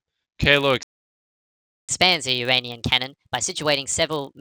Kaylor expands the Uranian canon by situating several